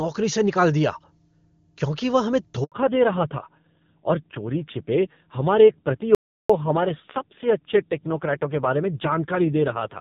नौकरी से निकाल दिया, क्योंकि वह हमें धोखा दे रहा था और चोरी छिपे हमारे एक प्रतियोगी हमारे सबसे अच्छे टेक्नोक्रेटों के बारे में जानकारी दे रहा